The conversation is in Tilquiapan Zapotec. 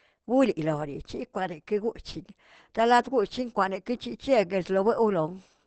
wliꞌlori chirkwa rekegoolchii taladgoolchinkwaꞌneke chichiegueꞌzlobowroꞌo,